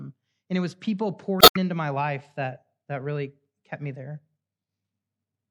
and it was people pouring into my life that that really kept me there.